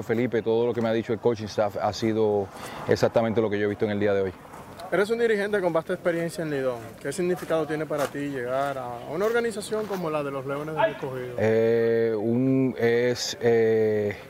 Felipe, todo lo que me ha dicho el coaching staff ha sido exactamente lo que yo he visto en el día de hoy. Eres un dirigente con vasta experiencia en Lidón. ¿Qué significado tiene para ti llegar a una organización como la de los Leones del Escogido? Eh, es eh,